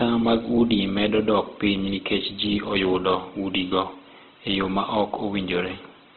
mag udi medo dok piny nikech ji oyudo udi go e yo ma ok owinjore.